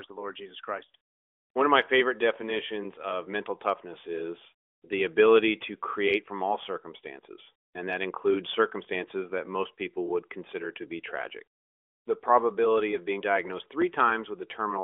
is the Lord Jesus Christ. One of my favorite definitions of mental toughness is the ability to create from all circumstances, and that includes circumstances that most people would consider to be tragic. The probability of being diagnosed three times with a terminal